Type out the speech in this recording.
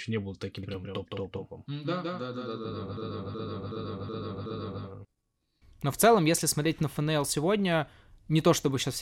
еще не был таким прям топ-топом. Да, да, да, да, да, да. Но в целом, если смотреть на ФНЛ сегодня, не то чтобы сейчас все